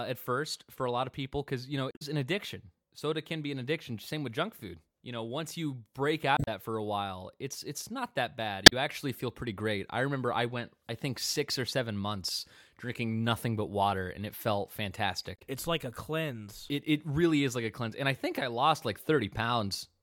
at first for a lot of people because you know is an addiction. Soda can be an addiction. Same with junk food. You know, once you break out that for a while, it's it's not that bad. You actually feel pretty great. I remember I went, I think six or seven months drinking nothing but water, and it felt fantastic. It's like a cleanse. It it really is like a cleanse, and I think I lost like thirty pounds.